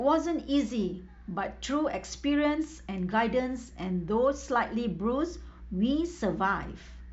wasn't easy but through experience and guidance and though slightly bruise we survive